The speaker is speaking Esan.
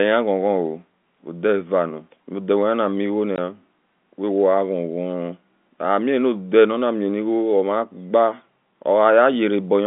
odanawehie namigona ghon ghon ami anodanoramigo ova ogayere